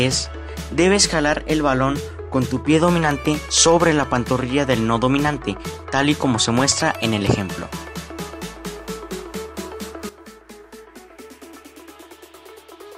pies, debes jalar el balón con tu pie dominante sobre la pantorrilla del no dominante, tal y como se muestra en el ejemplo.